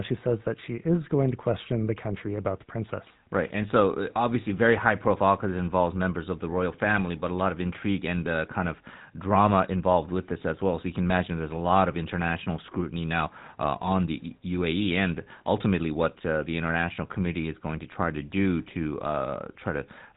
she says that she is going to question the country about the princess. Right. And so, uh, obviously, very high profile because it involves members of the royal family, but a lot of intrigue and uh, kind of drama involved with this as well. So you can imagine there's a lot of international scrutiny now uh, on the UAE and ultimately what uh, the international community is going to try to do to uh, try to